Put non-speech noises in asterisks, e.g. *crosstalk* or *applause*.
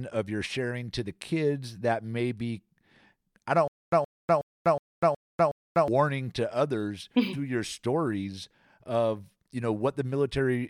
of your sharing to the kids that maybe? I don't warning to others *laughs* through your stories of you know what the military